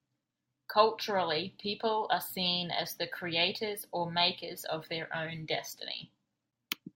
Culturally, people are seen as the creators or makers of their own destiny.